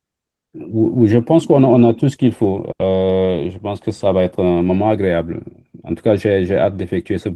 Oui, oui, je pense qu'on a, on a tout ce qu'il faut. Euh, je pense que ça va être un moment agréable. En tout cas, j'ai j'ai hâte d'effectuer ce